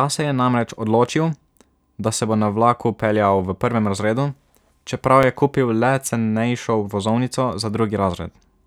se je namreč odločil, da se bo na vlaku peljal v prvem razredu, čeprav je kupil le cenejšo vozovnico za drugi razred.